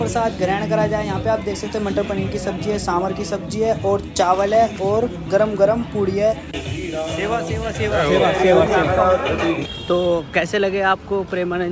प्रसाद ग्रहण करा जाए यहाँ पे आप देख सकते हैं मटर पनीर की सब्जी है सांवर की सब्जी है और चावल है और गरम गरम पूड़ी है सेवा सेवा सेवा सेवा सेवा सेवा तो कैसे लगे आपको प्रेमानंद